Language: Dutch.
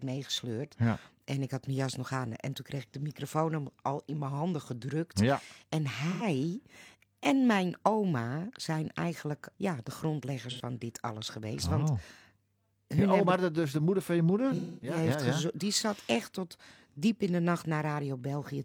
meegesleurd. Ja. En ik had mijn jas nog aan. En toen kreeg ik de microfoon al in mijn handen gedrukt. Ja. En hij en mijn oma zijn eigenlijk ja, de grondleggers van dit alles geweest. Want oh. hun oma oh, dus de moeder van je moeder? ja. die, zat echt tot diep in de nacht naar Radio België